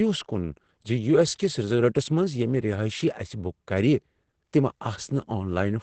اوس کن ز یو ایس کس ریزورٹس منٛز یمہٕ رہٲیشہ اسہ بک کر تمہٕ آسہٕ نہٕ آن لائن